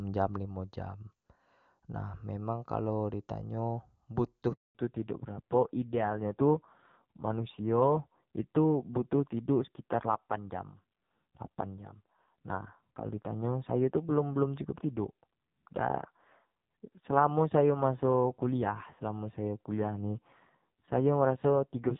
limo jam nah memang kalua di tanyo butuh tu tiduk berapo ideal nyo tu manusio itu butuh tiduk sekitar delapan jam nah kalua di tanyo sayu tu belum- belum cukup tiduk dak, selamo sayo masuk kuliah, selamo sayo masuk kuliah ni sayo meraso